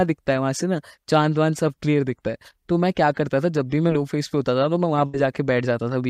दिखता है वहाँ से ना चांद वांद सब क्लियर दिखता है तो मैं क्या करता था जब भी मैं लो फेस पे होता था तो मैं वहाँ पर जाके बैठ जाता था